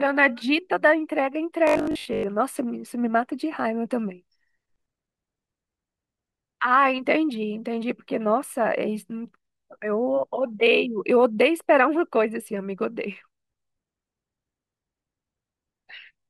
a dita da entrega, a entrega não chega. Nossa, me- isso me mata de raiva também. Ah, entendi, entendi. Porque, nossa, é isso- eu odeio, eu odeio esperar uma coisa assim, amigo, odeio.